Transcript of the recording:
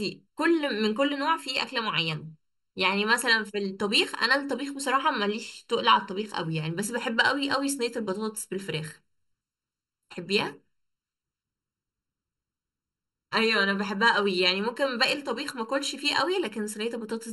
كل من كل نوع فيه اكله معينه يعني مثلا في الطبيخ انا الطبيخ بصراحه ماليش تقل على الطبيخ قوي يعني بس بحب قوي قوي صينيه البطاطس بالفراخ تحبيها ايوه انا بحبها قوي يعني ممكن باقي الطبيخ ما اكلش فيه قوي لكن صينيه البطاطس